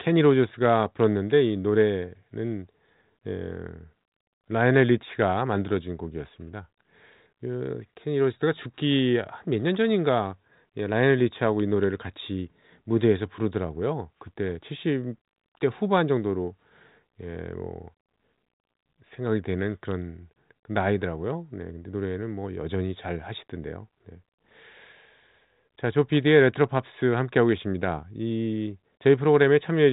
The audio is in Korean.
케니 로저스가 불렀는데 이 노래는 예, 라이넬 리치가 만들어진 곡이었습니다. 그, 케니 로저스가 죽기 몇 년 전인가 예, 라이넬 리치하고 이 노래를 같이 무대에서 부르더라고요. 그때 70대 후반 정도로 예, 뭐 생각이 되는 그런 나이더라고요. 네, 근데 노래는 뭐 여전히 잘 하시던데요. 네. 자, 조피디의 레트로 팝스 함께하고 계십니다. 이 저희 프로그램에 참여해